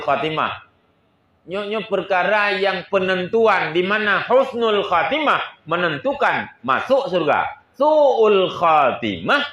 khatimah. Nyonya perkara yang penentuan. Di mana husnul khatimah. Menentukan masuk surga. Su'ul khatimah.